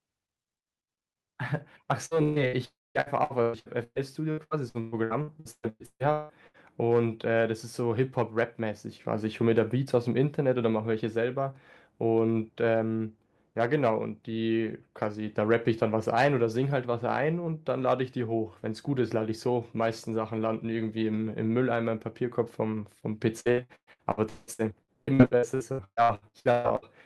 Ach so, nee, ich einfach auf. Also ich habe FL Studio quasi, so ein Programm, was ich am PC habe. Und äh, das ist so Hip-Hop-Rap-mäßig quasi. Ich hole mir da Beats aus dem Internet oder mache welche selber. Und ähm, ja, genau. Und die quasi, da rappe ich dann was ein oder sing halt was ein und dann lade ich die hoch. Wenn es gut ist, lade ich so. Meisten Sachen landen irgendwie im, im Mülleimer, im Papierkorb vom, vom PC. Aber trotzdem, immer mein Bestes so. Ja, ich glaube auch.